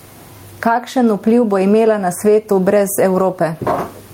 Kakšen vpliv bo imela na svetu brez Evrope?